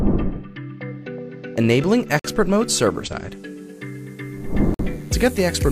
enabling expert mode server side. To get the expert